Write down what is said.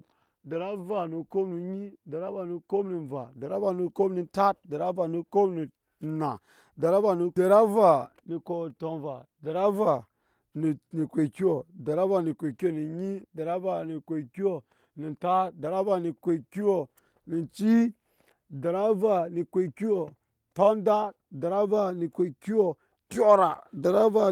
deri ava nu kop nu onyi, deri va nu kop nu nva, deri avanu kop nu tat, deri ava nu kop nu nna deri ava nu deri avaa nu kop tɔmva deri ava nu nu onyi, deri ava nu kop kyɔ ntat, deri ava nu kop ky nu oci deri ava nu kop kyɔ kyɔra, deri ava